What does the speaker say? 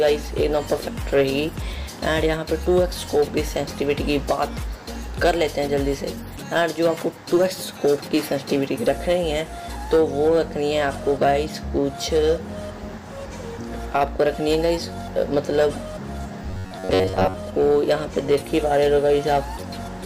guys एकदम perfect रहेगी and यहाँ पे टू एक्स स्कोप की सेंसिटिविटी की बात कर लेते हैं जल्दी से एंड जो आपको टू एक्स स्कोप की सेंसिटिविटी रखनी है तो वो रखनी है आपको गाइस कुछ आपको रखनी है गाइस मतलब गैस आपको यहाँ पे देख ही पा रहे हो गई आप